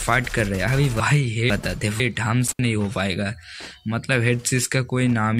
fight कर रहे हैं अभी बताते भाई हेट हमसे नहीं हो पाएगा मतलब हेड इसका कोई नाम